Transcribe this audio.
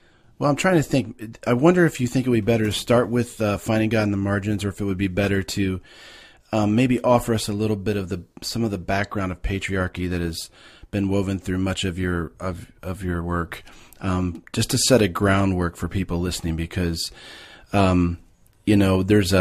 well, I'm trying to think. I wonder if you think it would be better to start with uh, finding God in the margins, or if it would be better to um, maybe offer us a little bit of the some of the background of patriarchy that has been woven through much of your of of your work, um, just to set a groundwork for people listening, because um, you know there's